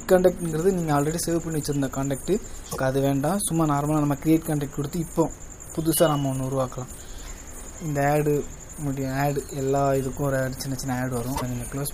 காண்டாக்ட்ங்கிறது நீங்கள் already save பண்ணி வச்சுருந்த காண்டாக்ட்டு நமக்கு அது வேண்டாம் சும்மா நார்மலாக நம்ம க்ரியேட் காண்டாக்ட் கொடுத்து இப்போ புதுசாக நம்ம ஒன்று உருவாக்கலாம் இந்த ஆடு முடியும் ஆடு எல்லா இதுக்கும் ஒரு சின்ன சின்ன ஆட் வரும் நீங்கள் க்ளோஸ்